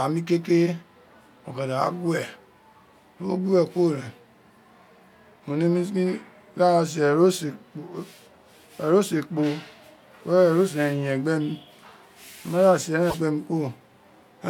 tami kekire mo ka dà rà gbè biri mo gwe kuro ren mo nemi gin daghan se eroso ekpo were eroso eyen gbe nir no wa da se eren gbe mi kuro,